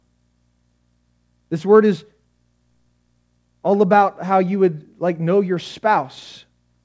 This word is all about how you would like know your spouse